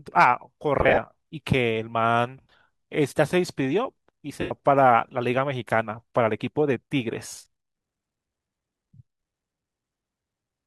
ah, Correa, y que el man está se despidió y se va para la Liga Mexicana, para el equipo de Tigres.